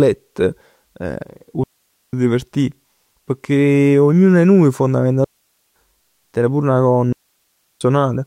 riflette, oltre t'divertì. Pecchè ognuno 'e nuje fondamentalment ten' pur 'na personal.